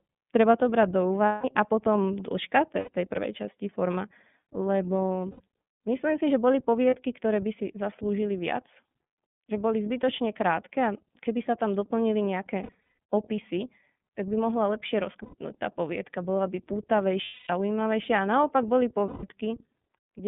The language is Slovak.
treba to brať do úvahy a potom dĺžka, to v tej prvej časti forma, lebo myslím si, že boli poviedky, ktoré by si zaslúžili viac, že boli zbytočne krátke a keby sa tam doplnili nejaké opisy, tak by mohla lepšie rozkvitnúť tá poviedka. Bola by pútavejšia, zaujímavejšia a naopak boli poviedky, kde